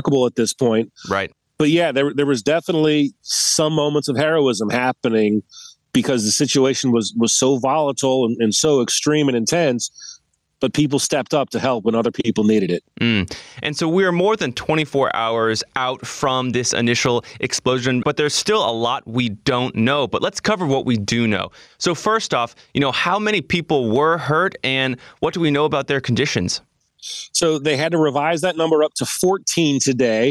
at this point. Right. But yeah, there there was definitely some moments of heroism happening because the situation was was so volatile and, and so extreme and intense but people stepped up to help when other people needed it. Mm. And so we are more than 24 hours out from this initial explosion, but there's still a lot we don't know. But let's cover what we do know. So first off, you know, how many people were hurt and what do we know about their conditions? So they had to revise that number up to 14 today